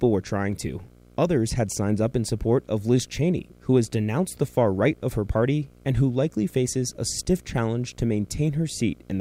were trying to, Others had signs up in support of Liz Cheney, who has denounced the far right of her party and who likely faces a stiff challenge to maintain her seat in the